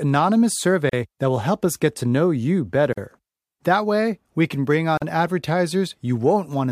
anonymous survey that will help us get to know you better. That way, we can bring on advertisers you won't want to